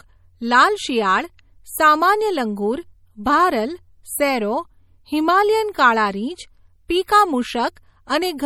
લાલ શિયાળ, સામાન્ય langur, bharal, serow, Himalayan કાળા રીંછ, પીકા મુષક અને